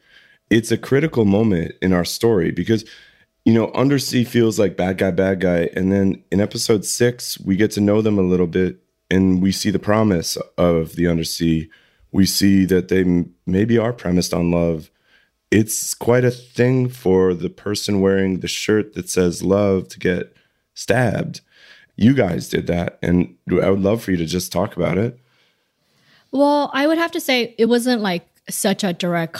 it's a critical moment in our story because you know, Undersea feels like bad guy, bad guy. And then in episode six, we get to know them a little bit and we see the promise of the Undersea. We see that they m- maybe are premised on love. It's quite a thing for the person wearing the shirt that says love to get stabbed. You guys did that. And I would love for you to just talk about it. Well, I would have to say it wasn't like such a direct